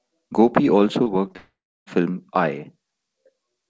Gopi also worked film "I"